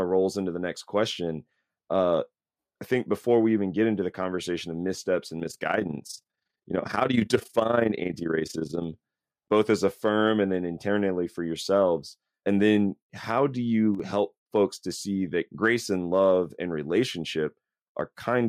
of rolls into the next question. Uh, I think before we even get into the conversation of missteps and misguidance, you know, how do you define anti-racism, both as a firm and then internally for yourselves? And then how do you help folks to see that grace and love and relationship are kind